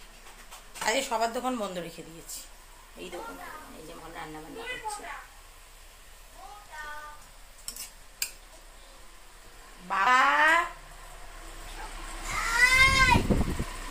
আজকে সবার দোকান বন্ধ রেখে দিয়েছি এই দোকান এই যে এখন রান্না বান্না করছে বাবা